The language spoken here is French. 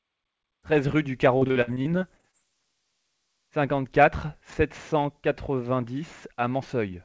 treize rue du Carreau de la Mine, cinquante-quatre, sept cent quatre-vingt-dix à Mancieulles